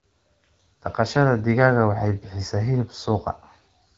Dhaqashada digaaga waxay bixisaa hilib suuqa.